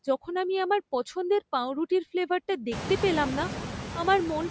যখন আমি আমার পছন্দের পাঁউরুটির ফ্লেভারটা দেখতে পেলাম না, আমার মনটা